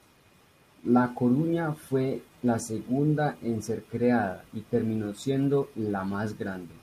La Coruña fue la segunda en ser creada y terminó siendo la más grande.